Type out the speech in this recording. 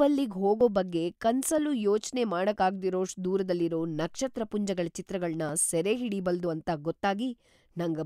ನಾವಲ್ಲಿಗ್ ಹೋಗೋ ಬಗ್ಗೆ ಕನ್ಸಲ್ಲೂ ಯೋಚ್ನೆ ಮಾಡಕ್ಕಾಗ್ದಿರೋಷ್ಟ್ ದೂರದಲ್ಲಿರೋ ನಕ್ಷತ್ರಪುಂಜಗಳ ಚಿತ್ರಗಳ್ನ ಸೆರೆಹಿಡೀಬಲ್ದು ಅಂತ ಗೊತ್ತಾಗಿ ನಂಗ್‌